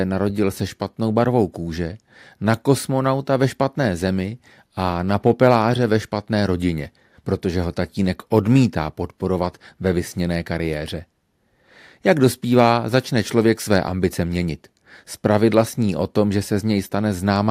narodil se špatnou barvou kůže, na kosmonauta ve špatné zemi a na popeláře ve špatné rodině – protože ho tatínek odmítá podporovat ve vysněné kariéře. Jak dospívá, začne člověk své ambice měnit. Zpravidla sní o tom, že se z něj stane známá